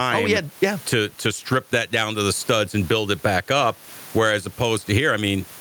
oh, yeah, yeah. to to strip that down to the studs and build it back up. Whereas opposed to here, I mean,